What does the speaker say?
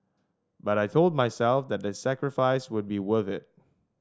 but I told myself that the sacrifice would be worth it